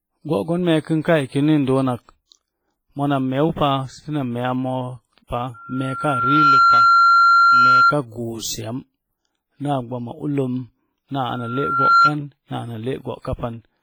go'gon me̱e̱kən kààki ni n doonak mona meeu pa səna me̱e̱ya mo̱o̱pa me̱e̱káá ri'illək pa meeka go̱o̱s yam na gbama ulləm naa ana le’ gokan naa ana le’ goka pan